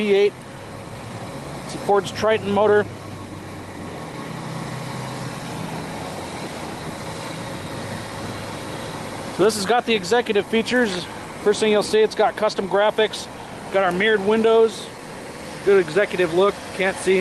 V8. It's a Ford's Triton motor. So this has got the executive features First thing you'll see, it's got custom graphics, got our mirrored windows, good executive look, can't see